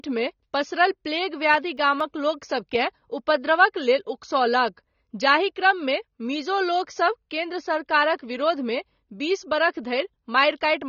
मे पसरल प्लेग व्याधि गामक लोकसबकेँ उपद्रवक लेल ओकसौलक, जाहि क्रममे मिजो लोकसभ केन्द्र सरकारक विरोधमे बीस बरख धरि मारिकाटि